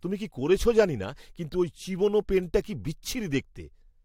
তুমি কি করেছ জানি না, কিন্তু ওই চিবনো পেনটা কি বিচ্ছিরি দেখতে।